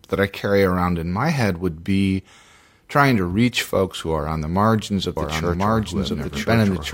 that I carry around in my head would be trying to reach folks who are on the margins of the church or who have mm-hmm. never been in the